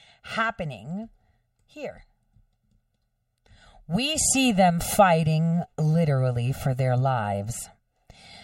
happening here? We see them fighting literally for their lives.